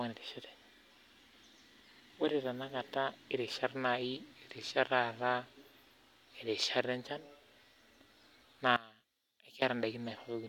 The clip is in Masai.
ore irishat enchan naa keetai indaiki nauni